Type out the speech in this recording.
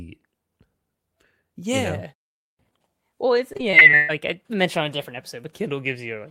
Beat." Yeah, you know? Well, it's yeah, and I like I mentioned on a different episode, but Kindle gives you like